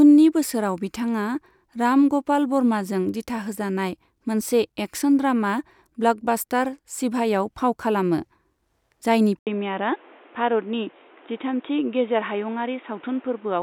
उननि बोसोराव, बिथाङा राम ग'पाल बर्माजों दिथाहोजानाय मोनसे एक्शन ड्रामा ब्लकबास्टार शिभायाव फाव खालामो, जायनि प्रिमियारआ भारतनि जिथामथि गेजेर हायुंआरि सावथुन फोर्बोआव